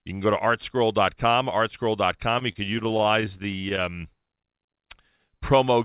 You can go to artscroll.com, artscroll.com. You can utilize the um, promo